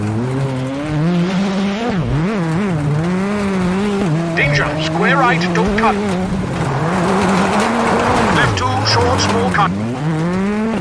Danger, square right, don't cut. Left two, short, small cut.